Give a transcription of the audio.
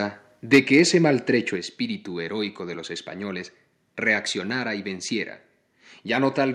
de que ese maltrecho espíritu heroico de los españoles reaccionara y venciera, ya no tal